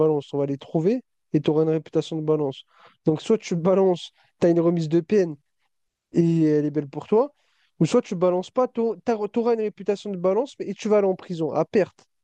balance. On va les trouver et tu auras une réputation de balance. Donc, soit tu balances, tu as une remise de peine et elle est belle pour toi, ou soit tu balances pas, tu auras une réputation de balance mais- et tu vas aller en prison à perte.